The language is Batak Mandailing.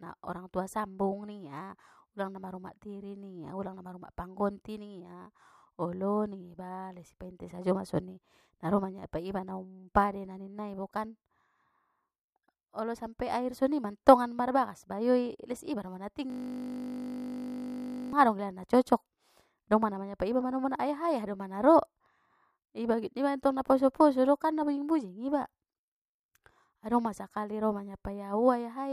ulang orangtua sambung ningia ulang na mar umak tiri ningia ulang na mar umak panggonti ningia olo ningiba les i painte sajo ma soni naro manyapai iba na um pade na ninnai bo kan, olo sampe akhir songoni mantongan marbagas bayoi les iba doma na tinggal ngadong dia na cocok ro ma na manyapai iba manombo na ayah-ayah doma na ro, iba giot niba ntong na poso-poso do kan na bujing-bujing iba, adong ma sakali ro manyapai au ayah-ayah